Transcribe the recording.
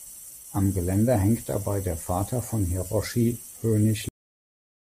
Am Geländer hängt dabei der Vater von Hiroshi, höhnisch